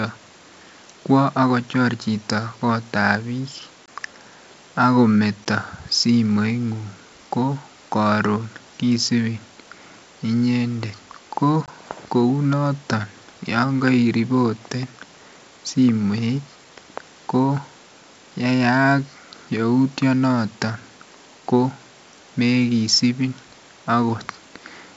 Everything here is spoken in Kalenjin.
ak kochor chito kotab biik ak kometo simoingung ko karun kisupin inyendet. Ko kou noton yon kairipoten simoit ko yeyaak yautyonoto ko mekisipi agot